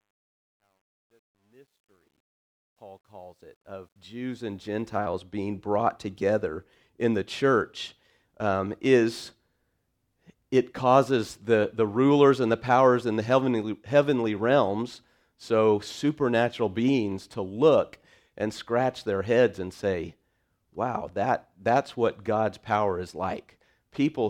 last week how this mystery, Paul calls it, of Jews and Gentiles being brought together in the church um, is it causes the, the rulers and the powers in the heavenly, heavenly realms, so supernatural beings, to look and scratch their heads and say, wow, that, that's what God's power is like. People